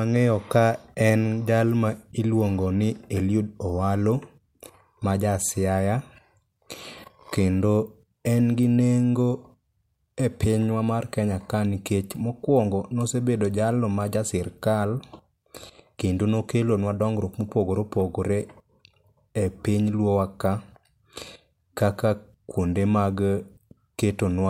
mang'eyo ka en jal ma iluongo ni Eliud Owalo ma ja siaya kendo en gi nengo e pinywa mar Kenya ka nikech mokwongo nosebedo jalno ma ja sirkal kendo nokelonwa dongruok mopogore opogore e piny luo wa ka, kaka kuonde mag ketonwa